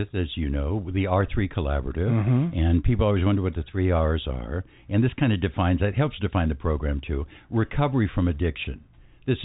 as you know, the R3 Collaborative, mm-hmm. and people always wonder what the three R's are. And this kind of defines that, helps define the program too recovery from addiction. This